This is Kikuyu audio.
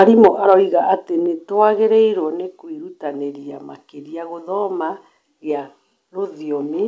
Mwarimũ oigaga atĩ nĩ twagĩrĩirũo kwĩrutanĩria makĩria gũthoma gia rũthiomi